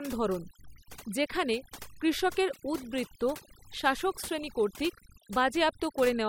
ধরন, যেখানে কৃষকের উদ্বৃত্ত শাসক শ্রেণী কর্তৃক বাজেয়াপ্ত করে নেওয়া